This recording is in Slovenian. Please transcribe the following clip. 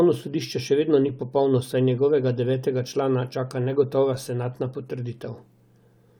sodišče še vedno ni popolno, saj njegovega devetega člana čaka negotova senatna potrditev.